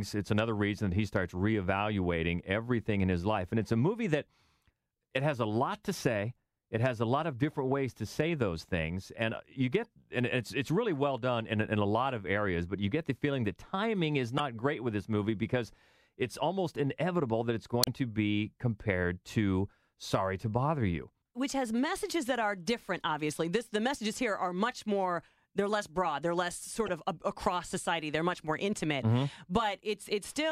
it's another reason that he starts reevaluating everything in his life. And it's a movie that it has a lot to say. It has a lot of different ways to say those things, and uh, you get, and it's it's really well done in, in a lot of areas. But you get the feeling the timing is not great with this movie because it's almost inevitable that it's going to be compared to "Sorry to Bother You," which has messages that are different. Obviously, this the messages here are much more they're less broad, they're less sort of a- across society, they're much more intimate. Mm-hmm. But it's it's still